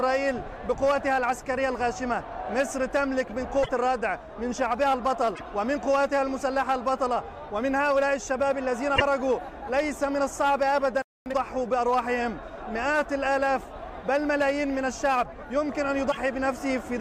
إسرائيل بقوتها العسكرية الغاشمة مصر تملك من قوة الردع من شعبها البطل ومن قواتها المسلحة البطلة ومن هؤلاء الشباب الذين خرجوا ليس من الصعب أبدا أن يضحوا بأرواحهم مئات الآلاف بل ملايين من الشعب يمكن أن يضحي بنفسه فداء